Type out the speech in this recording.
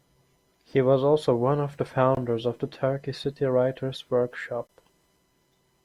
He was also one of the founders of the Turkey City Writer's Workshop.